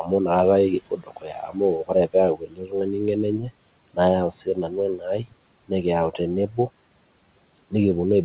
amu inakata ake ekipuo dukuya, ore pee eyau ele tungani eng'eno enye. nayau sii nanu enai nikiyau tenebo, nikupuonu